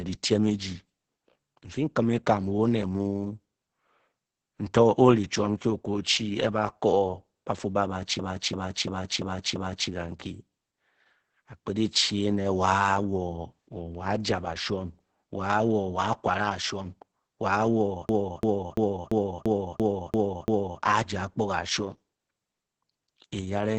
dyitiem eji ofu kim wa’ onet mu, nto ori chwom nku o’ka o-chi e-kóó ba fu ba à ba chi kan-kyi a ku-chi wa wo a jan a shwom wa’wo-a kware a shwom, wa-wo aja akpuga a’shwom, eyare